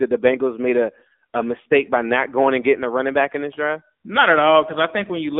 that the Bengals made a, a mistake by not going and getting a running back in this draft? Not at all, because I think when you